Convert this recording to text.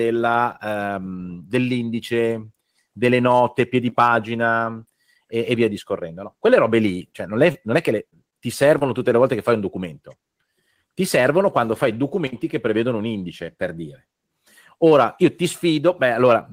della, um, dell'indice, delle note, piedi pagina e, e via discorrendo. No? Quelle robe lì, cioè non, è, non è che le, ti servono tutte le volte che fai un documento ti servono quando fai documenti che prevedono un indice, per dire. Ora, io ti sfido, beh, allora,